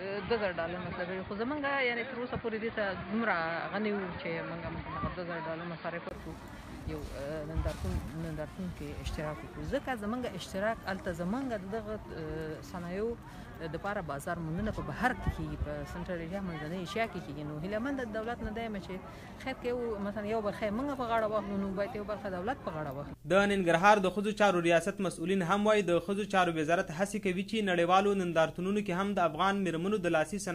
زره ډالر مصرف کوي خو زمونږ یعنې تر اوسه پورې دې ته دومره غني وو چې موږ هم دوه زره ډالر مصارف ورکړو یو نندارتون نندارتون کې اشتراک وکړو ځکه زمونږ اشتراک الته زمونږ دغه صنایعو د لپاره بازار موندنه په بهر کې کیږي په سنټرل ایریا منځنۍ ایشیا کې کیږي نو هله مند د دولت نه دایم چې خیر کې یو مثلا یو برخه موږ په غاړه واخلو نو باید یو برخه دولت په غاړه واخلو د ننګرهار د خزو چارو ریاست مسؤلین هم وایي د خزو چارو وزارت هڅه کوي چې نړیوالو نندارتونونو کې هم د افغان مرمنو د لاسي